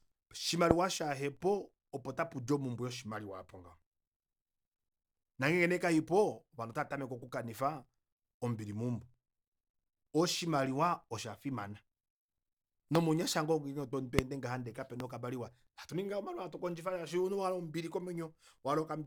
oshimaliwa shaahepo opo tapudi omumbwe yoshimaliwa aapo ngaho nangenge nee kaipo ovanhu otaatameke okukanifa ombili meumbo oshimaliwa oshafimana nomounyasha ngoo ngenge otweende ngaha ndee kapena okamaliwa atuningi ngoo hatu kondjifa shaashi omunhu owahala ombili komwenyo owa hala okambili